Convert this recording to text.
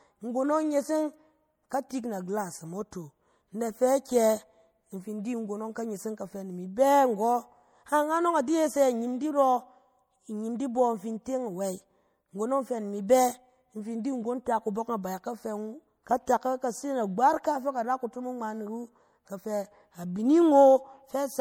nggon e ɔng neseng, ka tik na agilas amoto, na fɛ akyɛ, in fin di nggon ɔng ka neseng, ka fɛ ni imi, bɛ nggɔ, angan ɔng a di yes e, inyim di rɔ, nyim di bɔ, in fin teng awey. Nggon ɔng fɛ ni imi bɛ, in di nggon ta kubɔk na baya, ka fɛ ka tak, ka se na agbat ka fɛ ka ra kutomong ngma ni wu. Ka fɛ, abinin ɔng fɛ a sak